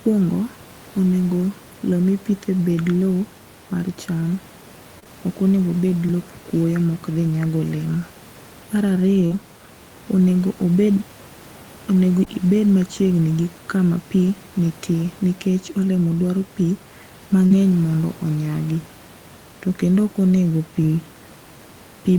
Mokuongo' onengo' lowo mipithe onego' bed lowo mar cham, okonigo obed lop kuoyo ma okthi nyago olemo, marariyo onego obed onengo' ibed machiegni gi kama pi nitie nikech olemo dwaro pi mange'ny mondo onyagi to kendo okonego pi